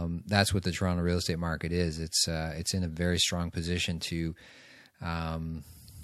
that's what the Toronto real estate market is. It's uh, it's in a very strong position to. Um,